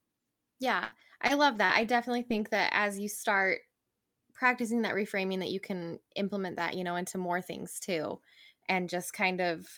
yeah i love that i definitely think that as you start practicing that reframing that you can implement that you know into more things too and just kind of